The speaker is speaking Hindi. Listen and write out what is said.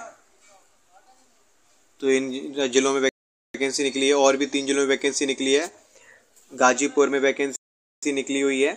तो इन ज़िलों में वैकेंसी निकली है और भी तीन ज़िलों में वैकेंसी निकली है गाजीपुर में वैकेंसी निकली हुई है